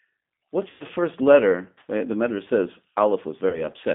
What's first letter? Right? The Medrash says Aleph was very upset